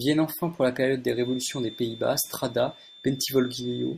Viennent enfin pour la période des révolutions des pays-Bas Strada, Bentivolglio,